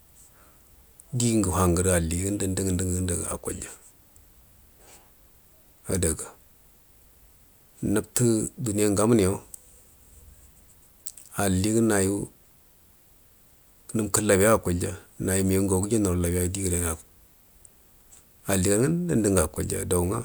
ding wangərə alli ngunda nganda ngə akilya adaga habtə duniya ngə garanugo alligə nayu num kəllabiya akulya nayu wigau ngagai guyanan ru idoiyayo di allig auma akelya dau uga